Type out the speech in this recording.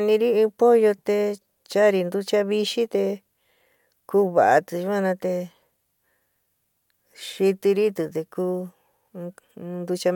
Ka'aniri in pollo te chaári ntucha vixi te kuv'atɨ yuana te xitiríti te ku in ntuchaminu.